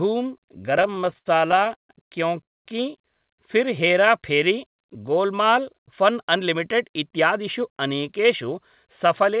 Dhoom, Garam Masala, Kyonki, Phir Hera Pheri, Golmaal fun unlimited इत्यादिषु अनेकेषु सफलेषु